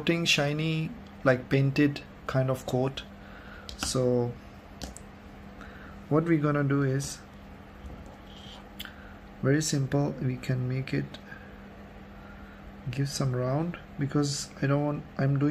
coating shiny like painted kind of coat so what we're gonna do is very simple we can make it give some round because I don't want I'm